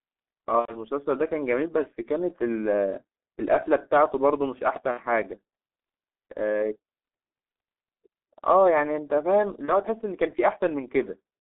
اه المسلسل ده كان جميل بس كانت ال- آه، القفله بتاعته برضو مش احسن حاجه اه آه، يعني انت فاهم لو تحس ان كان في احسن من كده